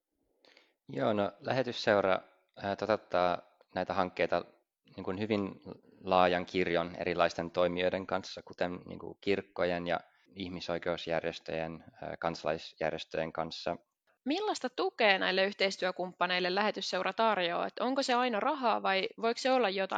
Joo, no lähetysseura toteuttaa näitä hankkeita niin kuin hyvin laajan kirjon erilaisten toimijoiden kanssa, kuten niin kuin kirkkojen ja ihmisoikeusjärjestöjen, kansalaisjärjestöjen kanssa. Millaista tukea näille yhteistyökumppaneille lähetysseura tarjoaa? Et onko se aina rahaa vai voiko se olla jotain